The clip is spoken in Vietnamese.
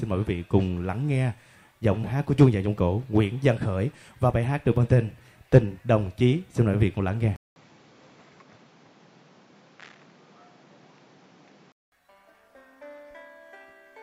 xin mời quý vị cùng lắng nghe giọng hát của chuông dạy giọng cổ Nguyễn Văn Khởi và bài hát được mang tên Tình Đồng Chí xin mời quý vị cùng lắng nghe